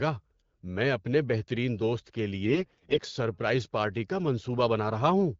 لگا! میں اپنے بہترین دوست کے لیے ایک سرپرائز پارٹی کا منصوبہ بنا رہا ہوں۔